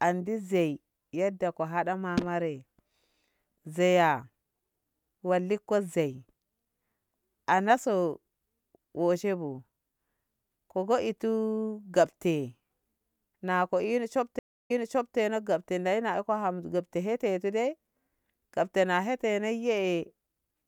andi zei yadda ko haɗama ma mare zeya wallako zei ana so woshibu ko go itu gabshe na ko ina shofteno gabte naye na iko ham gabte hetetu dai gabte na hete nai yee eh